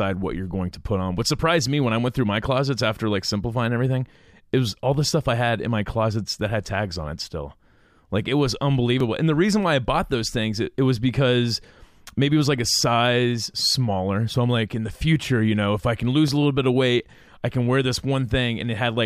what you're going to put on. What surprised me when I went through my closets after like simplifying everything, it was all the stuff I had in my closets that had tags on it still. Like it was unbelievable. And the reason why I bought those things, it, it was because maybe it was like a size smaller. So I'm like, in the future, you know, if I can lose a little bit of weight, I can wear this one thing. And it had